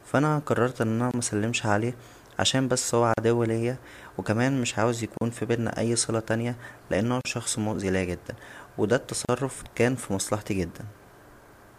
فا انا قررت ان انا مسلمش عليه عشان بس هو عدو ليا و كمان مش عاوز يكون فى بينا اى صله تانيه لان هو شخص مؤذى ليا جدا و دا التصرف كان فمصلحتى جدا